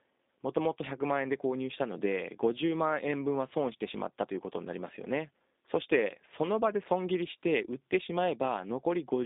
もともと100万円で購入したので50万円分は損してしまったということになりますよねそしてその場で損切りして売ってしまえば残り